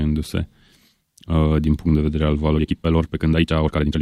creându-se uh, din punct de vedere al valorii echipelor, pe când aici oricare dintre